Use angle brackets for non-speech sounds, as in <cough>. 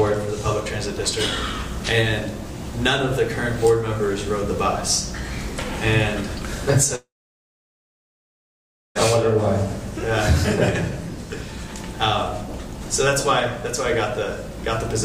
board for the public transit district and none of the current board members rode the bus. And so actually. I wonder why. Yeah. <laughs> um, so that's why that's why I got the got the